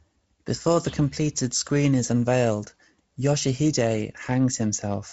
Before the completed screen is unveiled, Yoshihide hangs himself.